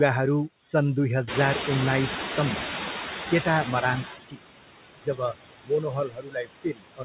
डुङ्गाहरू सन् दुई हजार उन्नाइससम्म केटामरान्स थिए जब मोनोहलहरूलाई फेरि अनुमति